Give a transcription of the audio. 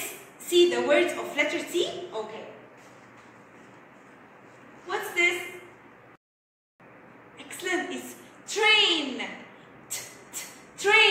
see the words of letter T. Okay. What's this? Excellent. It's train. T,